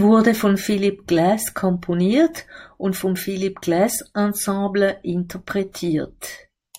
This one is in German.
wurde von Philip Glass komponiert und vom "Philip Glass Ensemble" interpretiert.